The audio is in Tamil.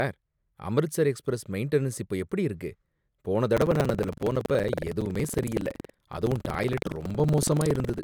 சார், அம்ரிட்சர் எக்ஸ்பிரஸ் மெயின்டனன்ஸ் இப்போ எப்படி இருக்கு? போன தடவ நான் அதுல போனப்ப எதுவுமே சரியில்ல. அதுவும் டாய்லெட் ரொம்ப மோசமா இருந்தது.